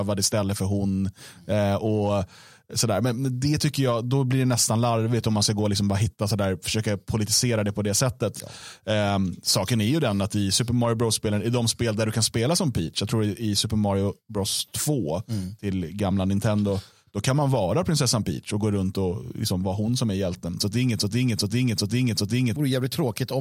istället för hon. Eh, och sådär. Men det tycker jag, då blir det nästan larvigt om man ska gå och liksom bara hitta sådär, försöka politisera det på det sättet. Ja. Eh, saken är ju den att i Super Mario Bros-spelen, i de spel där du kan spela som Peach, jag tror i Super Mario Bros 2 mm. till gamla Nintendo, då kan man vara prinsessan Peach och gå runt och liksom vara hon som är hjälten. Så det är inget vore jävligt tråkigt om